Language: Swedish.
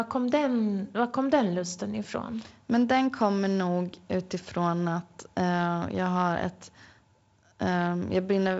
kom, den, var kom den lusten ifrån? Men den kommer nog utifrån att eh, jag har ett... Eh, jag brinner